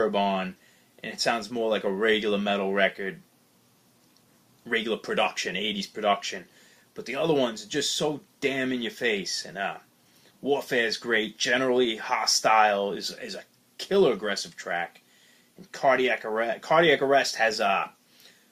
on, and it sounds more like a regular metal record, regular production, 80s production. But the other ones are just so damn in your face. And uh, Warfare is great. Generally, Hostile is, is a killer aggressive track. And Cardiac Arrest, Cardiac Arrest has a. Uh,